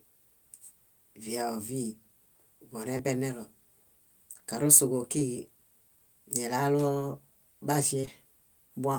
viao ovíi vonembenelo, karosuġo ókiġi nilalo baĵe